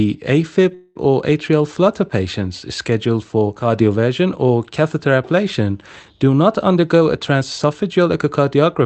the AFib or atrial flutter patients scheduled for cardioversion or catheter ablation do not undergo a transesophageal echocardiography